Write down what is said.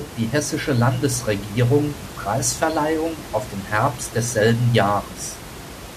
die hessische Landesregierung die Preisverleihung auf den Herbst desselben Jahres.